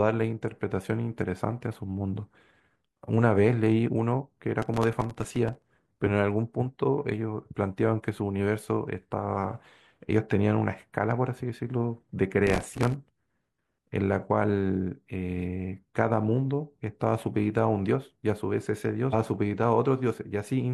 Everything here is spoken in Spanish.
darle interpretación interesante a sus mundos. Una vez leí uno que era como de fantasía, pero en algún punto ellos planteaban que su universo estaba, ellos tenían una escala, por así decirlo, de creación en la cual eh, cada mundo estaba supeditado a un dios y a su vez ese dios supeditado a otros dioses, y así